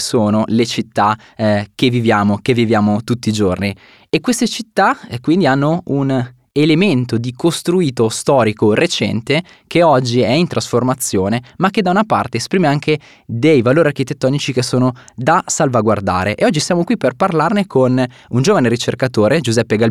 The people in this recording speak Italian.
sono le città eh, che viviamo, che viviamo tutti i giorni. E queste città eh, quindi hanno un elemento di costruito storico recente che oggi è in trasformazione, ma che da una parte esprime anche dei valori architettonici che sono da salvaguardare. E oggi siamo qui per parlarne con un giovane ricercatore, Giuseppe